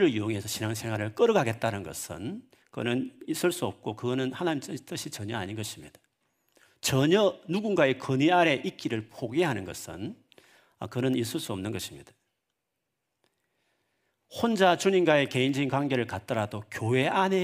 이용해서 신앙생활을 끌어가겠다는 것은 그거는 있을 수 없고 그거는 하나님 의 뜻이 전혀 아닌 것입니다. 전혀 누군가의 건의 아래 있기를 포기하는 것은 아, 그는 있을 수 없는 것입니다. 혼자 주님과의 개인적인 관계를 갖더라도 교회 안에서